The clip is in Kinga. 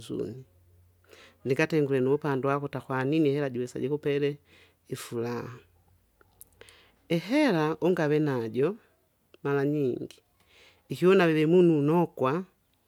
iuzuni. Lingatengure nuvupande vakuta kwanini ihera juwise jikupele ifuraha, ihera ungave najo, maranyingi, ikyunaveve mununokwa,